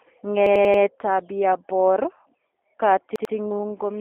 Ng'eetaabya poor kaating'ung'